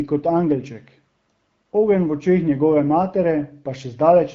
kot angelček, ogenj v očeh njegove matere pa še zdaleč